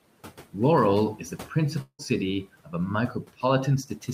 Laurel is the principal city of a Micropolitan Statistical